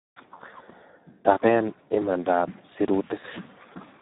Taben Imanda ab sirutik